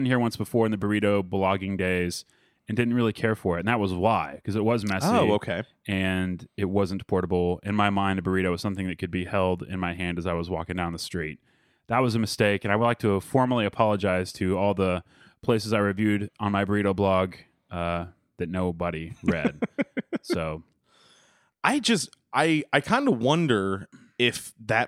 here once before in the burrito blogging days and didn't really care for it, and that was why because it was messy. Oh, okay. And it wasn't portable. In my mind, a burrito was something that could be held in my hand as I was walking down the street. That was a mistake, and I would like to formally apologize to all the places I reviewed on my burrito blog uh, that nobody read. so, I just I I kind of wonder if that